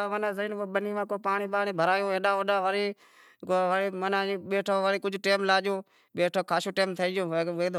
زائے وڑے کو پانڑی بانڑی بھرایو ہیڈاں ہوڈاں وڑے ماناں ایئں بیٹھو وڑے ماناں کجھ ٹیم لاگیو بیٹھا خاشو ٹیم تھئی گیو ہوے